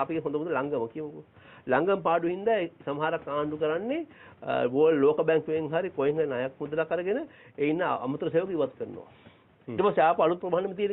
අපි හොඳමුද ලංඟම කියමකු ලංඟම් පාඩු හින්ද සමහර කාණ්ඩු කරන්නේ බෝල් ලෝක බැංකුවෙන් හරි කොයිහ නයක් මුදල කරගෙන එන්න අමතර සයෝක ඉවත් කරනවා ඉටම සෑප අලු ප්‍රමාණම